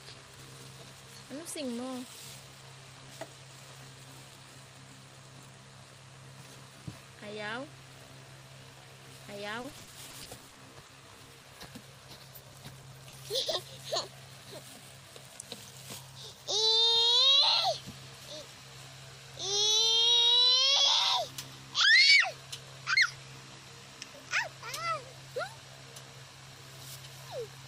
Ano sing mo? Ayaw? Ayaw? Ayaw?